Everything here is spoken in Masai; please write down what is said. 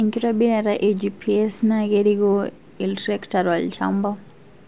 inkitoborita ee GPS naa kerikoo iltrekta tolchamba